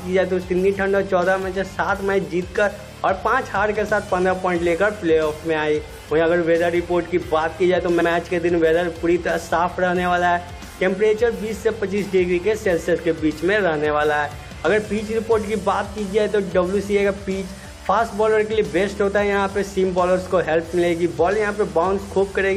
की जाए तो सिन्नी ठंडा चौदह मैच सात मैच जीतकर और पाँच हार के साथ पंद्रह पॉइंट लेकर प्लेऑफ में आई वहीं अगर वेदर रिपोर्ट की बात की जाए तो मैच के दिन वेदर पूरी तरह साफ रहने वाला है टेम्परेचर 20 से 25 डिग्री के सेल्सियस के बीच में रहने वाला है अगर पिच रिपोर्ट की बात की जाए तो डब्ल्यू का पिच फास्ट बॉलर के लिए बेस्ट होता है यहाँ पे सीम बॉलर्स को हेल्प मिलेगी बॉल यहाँ पे बाउंस खूब करेगी